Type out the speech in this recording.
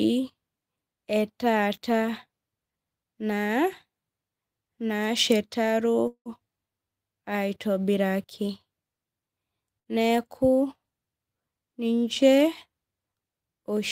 etaata nashetaro aitobiraki neaku ninche